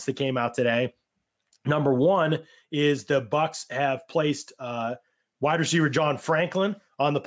that came out today. Number one is the Bucks have placed uh, wide receiver John Franklin on the